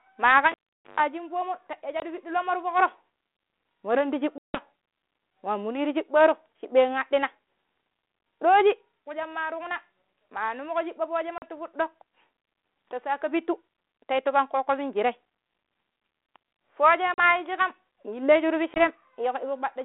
ma ma shiɓommo ta shadin ti lomoro fooro nwaron ti shiɓɓaro nwa muni ti shiɓɓaro nwa hadina, Dooje kusam ma tuna ma nullo shiɓa fooje ti, pidi dok, ta shako pitu ta itu pan kokko minjirai fooje ma yu shika inleju ti pishiram ta ivo kwado